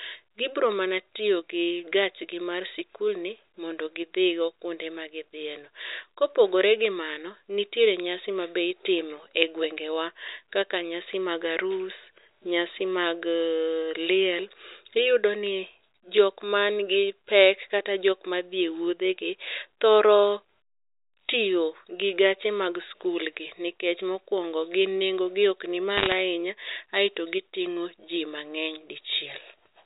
gibro mana tiyo gi gachgi mar sikul ni mondo gidhi go kuonde ma gidhiye no. Kopogore gi mano, nitiere nyasi ma be itimo e gwenge wa, kaka nyasi mag arus, nyasi mag liel. Iyudo ni jok man gi pek kata jok madhi e wuodhe gi thoro tiyo gi gache mag skul gi, nikech mokwongo gin nengo gi ok ni malo ahinya. Aeto giting'o ji mang'eny dichiel.